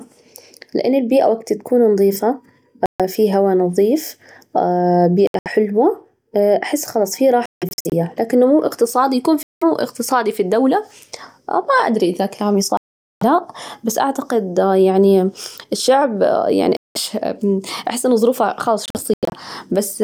لأن البيئة وقت تكون نظيفة في هواء نظيف، بيئة حلوة، أحس خلاص في راحة نفسية، لكن نمو اقتصادي يكون في نمو اقتصادي في الدولة، ما أدري إذا كلامي صح لا، بس أعتقد يعني الشعب يعني إيش أحس إنه ظروفه خاصة شخصية، بس